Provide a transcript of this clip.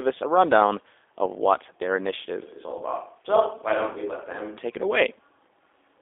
us a rundown of what their initiative is all about. So, why don't we let them take it away?